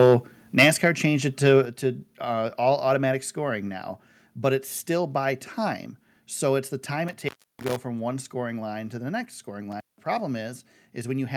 NASCAR changed it to to uh, all automatic scoring now, but it's still by time. So it's the time from one scoring line to the next scoring line. problem is, is when you have